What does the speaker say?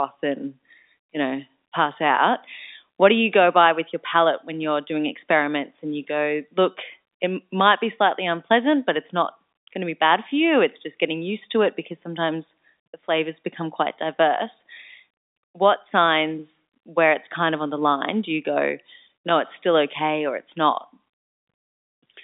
froth and you know pass out what do you go by with your palate when you're doing experiments and you go look it might be slightly unpleasant but it's not going to be bad for you it's just getting used to it because sometimes the flavors become quite diverse. What signs where it's kind of on the line do you go, no, it's still okay or it's not?